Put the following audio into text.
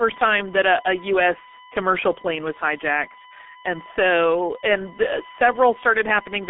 first time that a, a U.S. commercial plane was hijacked. And so, and uh, several started happening